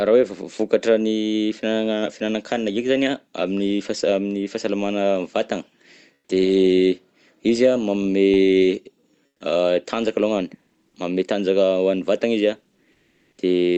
hoe vokatra ny fihinagna- fihinanan-kanina ndreky zany an amin'ny fahasa- amin'ny fahasalama amin'ny vatagna, de izy an magnome tanjaka alongany, manome tanjaka ho an'ny vatagna izy an, de